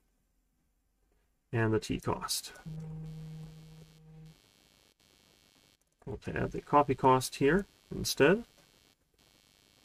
and the tea cost. We'll add the coffee cost here instead.